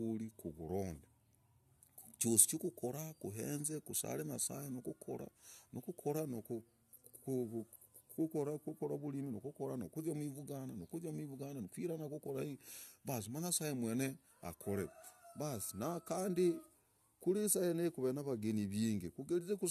kurogonde chosi chokokora kohenze kusare nyasaye kukokora nuku nuku yiki basi na nyasaye mwene akore baas nakandi kuri isayeniyi kuve navageni vingi kogerizi